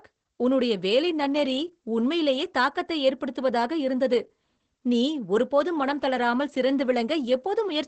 உன்னுடைய வேலை நன்னெறி உண்மையிலேயே தாக்கத்தை ஏற்படுத்துவதாக இருந்தது. நீ ஒருபோதும் மனம் தளராமல் சிறந்து விளங்க எப்போதும்